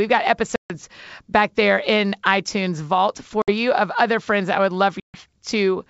We've got episodes back there in iTunes Vault for you of other friends I would love for to